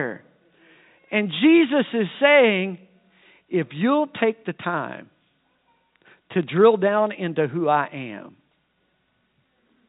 And Jesus is saying, if you'll take the time to drill down into who I am,